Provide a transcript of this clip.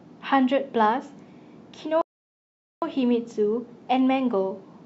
hundred Plus Kinohimitsu and Mango